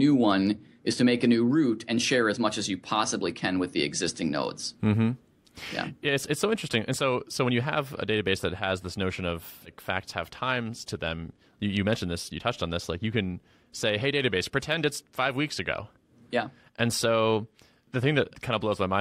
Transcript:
new one is to make a new root and share as much as you possibly can with the existing nodes. Mm-hmm. Yeah. yeah, it's, it's so interesting. And so, so when you have a database that has this notion of like, facts have times to them, you, you mentioned this, you touched on this. Like you can say, "Hey, database, pretend it's five weeks ago." Yeah. And so the thing that kind of blows my mind